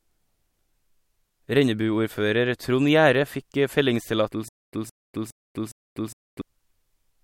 Rennebu-ordfører Trond Jære fikk fellingstillatelsen